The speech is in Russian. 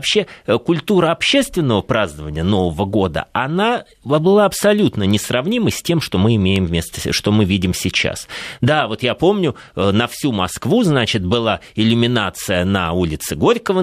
Вообще э, культура общественного празднования Нового года, она была абсолютно несравнима с тем, что мы имеем вместо, что мы видим сейчас. Да, вот я помню, э, на всю Москву, значит, была иллюминация на улице Горького,